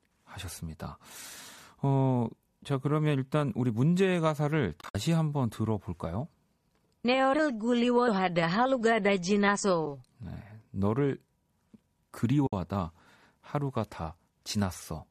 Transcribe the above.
하셨습니다. 어, 자, 그러면 일단 우리 문제 의 가사를 다시 한번 들어볼까요? 네어를 그리워하다 하루가 다 지났어. 네, 너를 그리워하다 하루가 다 지났어.